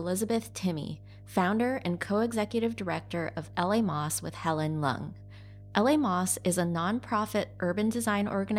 Elizabeth Timme, founder and co executive director of LA-Más with Helen Leung. LA Moss is a nonprofit urban design